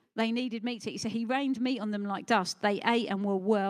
they needed meat to eat. So he rained meat on them like dust. They ate and were well